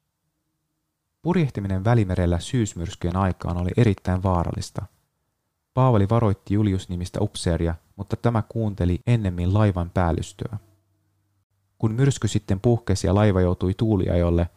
Purjehtiminen välimerellä syysmyrskyjen aikaan oli erittäin vaarallista. Paavali varoitti Julius-nimistä upseeria, mutta tämä kuunteli ennemmin laivan päällystöä. Kun myrsky sitten puhkesi ja laiva joutui tuuliajolle,